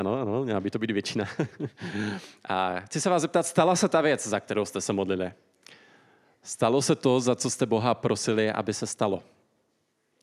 ano, ano, měla by to být většina. a chci se vás zeptat, stala se ta věc, za kterou jste se modlili? Stalo se to, za co jste Boha prosili, aby se stalo?